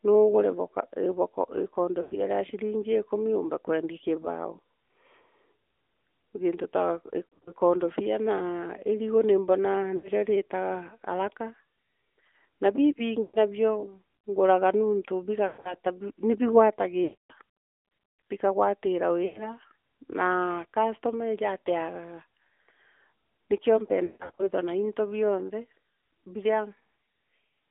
noogure ibo. ikondofia ria aringi ikumi. uumbo kwendia kibao girituta gikondorofia na irigu mbonaa nirio riitaa haraka, na bibingi rabio. nguranga nontu biyakara ta ni ni bigwatagira bikagwatira wira. naa customer ooja atiaoage. Nikio mpendaa keithirwa na mto bonthe. birea